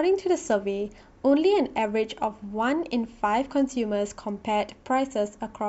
to the survey only an average of one in five consumers compared prices across